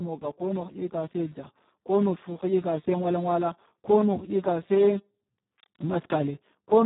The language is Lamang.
mog ka, ko nu haɗeka se dza, ko nu həɗeka se nwala-nwala, ko nu həɗeka se maskale ko